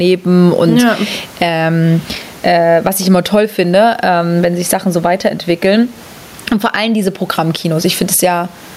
daneben und ja. ähm, äh, was ich immer toll finde, ähm, wenn sich Sachen so weiterentwickeln. Und vor allem diese Programmkinos. Ich finde es ja